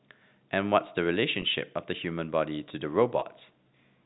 and what's the relationship of the human body to the robot